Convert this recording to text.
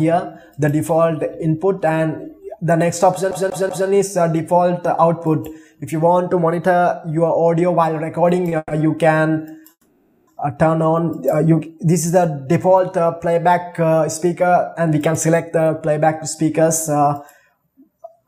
here the default input and the next option is uh, default output if you want to monitor your audio while recording uh, you can turn on you this is the default playback speaker and we can select the playback speakers what we